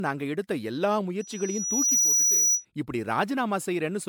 நாங்க எடுத்த எல்லா முயற்சிகளையும் தூக்கிப்போட்டுட்டு, இப்படி ராஜினாமா செய்யறேன்னு